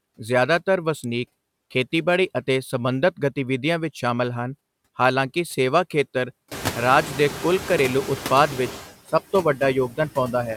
ਜ਼ਿਆਦਾਤਰ ਵਸਨੀਕ ਖੇਤੀਬਾੜੀ ਅਤੇ ਸਬੰਧਤ ਗਤੀਵਿਧੀਆਂ ਵਿੱਚ ਸ਼ਾਮਲ ਹਨ, ਹਾਲਾਂਕਿ ਸੇਵਾ ਖੇਤਰ ਰਾਜ ਦੇ ਕੁੱਲ ਘਰੇਲੂ ਉਤਪਾਦ ਵਿੱਚ ਸਭ ਤੋਂ ਵੱਡਾ ਯੋਗਦਾਨ ਪਾਉਂਦਾ ਹੈ।